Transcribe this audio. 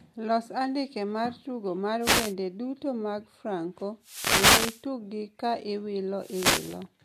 Los andike mar tugo mar wende duto mag franco kendo ituggi ka iwilo iwilo